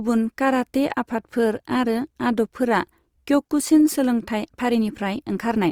गुबुन काराटे आफादफोर आरो आदबफोरा क्य'कुशिन सोलोंथाय फारिनिफ्राय ओंखारनाय।